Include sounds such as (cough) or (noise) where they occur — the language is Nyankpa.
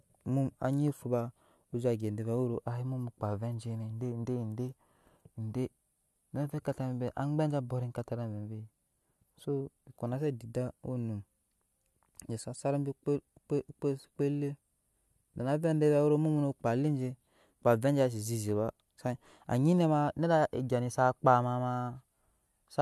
mu (unintelligible) ai mu mu kpaa avɛɛ jene de de ede domi ekataai bebe nɛ agbeɛ je dɔt ekatarai vovoi zo konase adida owe onum (hesitation) domi ave de wero emu kpaadi kpaa avɛɛ aje sasi zeze ba anyinɛ ma nada egya ne za kpaa mama za